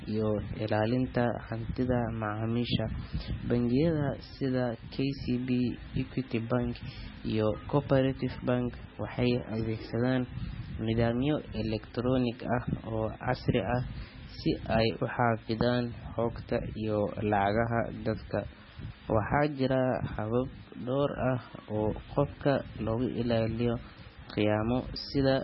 iyo ilaalinta hantida macaamiisha. Bangiyada sida KCB, Equity Bank iyo Co-operative Bank waxay adeegsadaan nidaamyo elektaroonik ah oo casri ah si ay u xafidaan xogta iyo lacagaha dadka. Waxaa jira habab dhowr ah oo qofka looga ilaalinayo khiyaamo sida